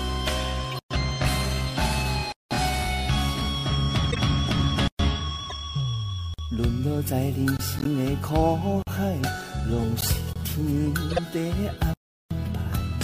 沦落在人生的苦海，拢是天地安排。